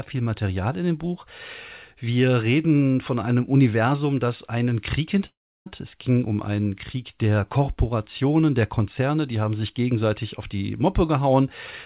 viel Material in dem Buch. Wir reden von einem Universum, das einen Krieg hinter hat. Es ging um einen Krieg der Korporationen, der Konzerne. Die haben sich gegenseitig auf die Moppe gehauen,